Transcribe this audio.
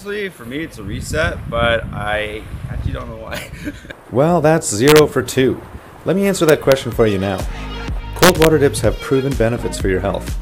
mentally, for me, it's a reset, but I actually don't know why. well, that's zero for two. Let me answer that question for you now. Cold water dips have proven benefits for your health.